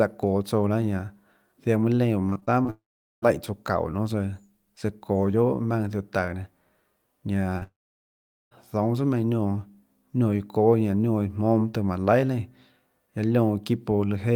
láhã çoå tsouã lahâ ñanã ziaã mønâ leínã manã tahà manã laíhã tsouã çaúå nonê tsøã tsøã çoå guiohà maùnã ziohå taùå nenã ñanã zoúnâ tsøà meinhâ niónã niónã iã çóâ ñanã niónã iã jmóâ mønâ tøhê manã laihà leínã guiaâ liónã eþipo lùã